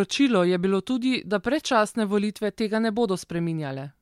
sporočilo je bilo tudi, da predčasne volitve tega ne bodo spreminjale.